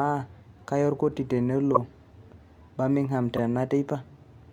kaya olkoti tenalo Birmingham tena teipa